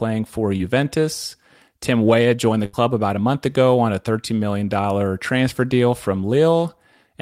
playing for Juventus. Tim Weah joined the club about a month ago on a $13 million transfer deal from Lille.